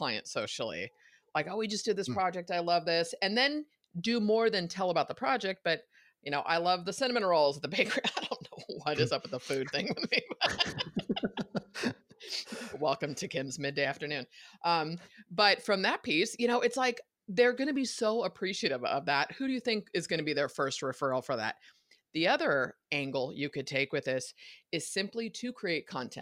client socially, like, "Oh, we just did this mm. project. I love this," and then do more than tell about the project, but you know, I love the cinnamon rolls at the bakery. I don't know what is up with the food thing with me. Welcome to Kim's midday afternoon. Um, but from that piece, you know, it's like they're going to be so appreciative of that. Who do you think is going to be their first referral for that? The other angle you could take with this is simply to create content